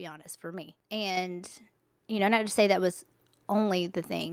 honest, for me. And, you know, not to say that was only the thing,